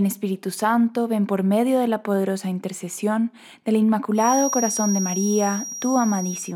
Espíritu Santo, ven por medio de la poderosa intercesión del Inmaculado Corazón de María, tu amadísima